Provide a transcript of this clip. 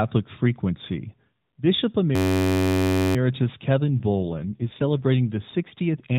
Catholic Frequency. Bishop Emeritus Kevin Boland is celebrating the 60th